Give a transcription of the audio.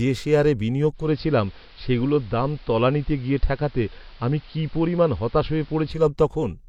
যে শেয়ারে বিনিয়োগ করেছিলাম, সেগুলোর দাম তলানিতে গিয়ে ঠেকাতে আমি কী পরিমাণ হতাশ হয়ে পড়েছিলাম তখন।